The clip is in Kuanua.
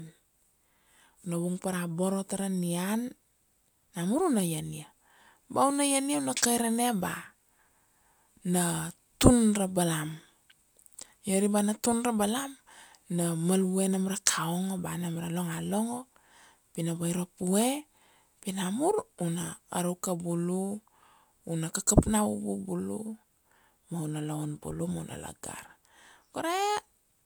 una vung para boro tara nian, namur una ian ia. Ba una ian ia una kairana ba, na tun ra balam, iori ba na tun ra balam, na malvue nam ra kaunga ba nam ra longalongo, pi na vairap uve pi namur, una aruka bulu una kakap na uvu bulu, ma una loun bulu ma una lagar, go rae